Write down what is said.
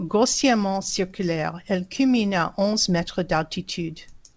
grossièrement circulaire, elle culmine à onze mètres d'altitude.